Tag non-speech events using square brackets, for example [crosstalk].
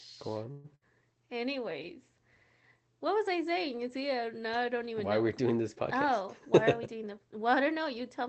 Go on. Anyways, what was I saying? Is he a, no? I don't even. Why know. are we doing this podcast? Oh, why are we doing the? [laughs] Well, I don't know. You tell